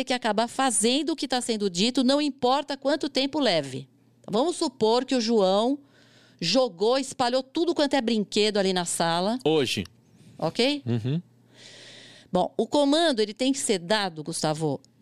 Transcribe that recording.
que acabar fazendo o que está sendo dito, não importa quanto tempo leve. Vamos supor que o João jogou, espalhou tudo quanto é brinquedo ali na sala. Hoje. Ok? Uhum. Bom, o comando ele tem que ser dado, Gustavo,